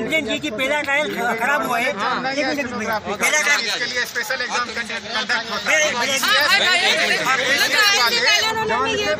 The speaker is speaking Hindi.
कम्प्लेन की कि पहला ट्रायल खराब हुआ है